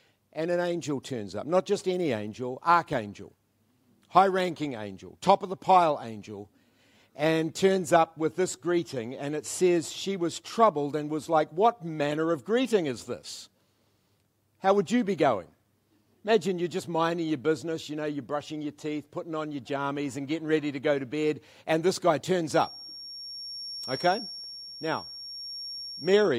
And an angel turns up. Not just any angel, archangel, high ranking angel, top of the pile angel, and turns up with this greeting. And it says she was troubled and was like, What manner of greeting is this? How would you be going? Imagine you're just minding your business, you know, you're brushing your teeth, putting on your jammies, and getting ready to go to bed, and this guy turns up. Okay? Now, Mary